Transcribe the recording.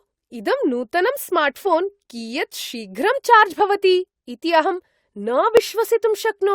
इदं नूतनं स्मार्ट्ऴोन् कियत् शीघ्रं चार्ज् भवति इति अहं न विश्वसितुं शक्नोमि!